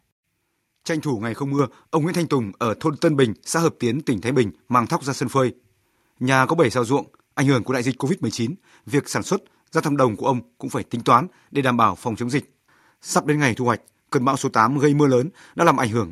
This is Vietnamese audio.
Tranh thủ ngày không mưa, ông Nguyễn Thanh Tùng ở thôn Tân Bình, xã Hợp Tiến, tỉnh Thái Bình mang thóc ra sân phơi. Nhà có 7 sao ruộng, ảnh hưởng của đại dịch Covid-19, việc sản xuất ra thăm đồng của ông cũng phải tính toán để đảm bảo phòng chống dịch. Sắp đến ngày thu hoạch, cơn bão số 8 gây mưa lớn đã làm ảnh hưởng